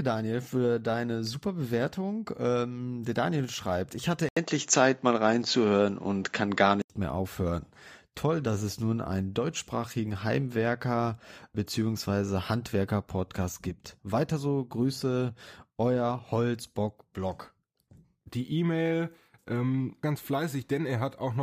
Daniel für deine super Bewertung. Ähm, der Daniel schreibt, ich hatte endlich Zeit, mal reinzuhören und kann gar nicht mehr aufhören. Toll, dass es nun einen deutschsprachigen Heimwerker bzw. Handwerker-Podcast gibt. Weiter so, Grüße, euer Holzbock-Blog. Die E-Mail ähm, ganz fleißig, denn er hat auch